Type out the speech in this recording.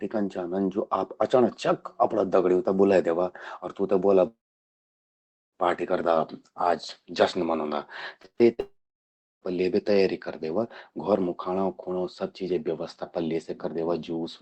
कन चाणा, जख आप अचणचक अपणा दगड्यों ते बुलै द्यवा अर तूंते ब्वोला पार्टी करदा अब, आज जश्न मनौंदा। त तेते पल्ये बे तैयारी कर द्यवा। घौर मूं खाणों-खूणों सब चीजे व्यवस्था पल्ये से कर द्यावा, जूस